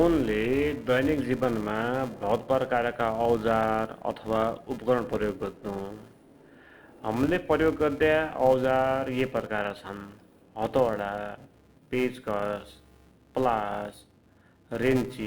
हमुनले दैनिक जिवनमा भौत प्रकारका औजार अथवा उपकरण प्रयोग गद्दुँ । हमले प्रयोग गद्या औजार येइ प्रकारका छन्, हतौडा, पेचकस, प्लास, रेन्ची,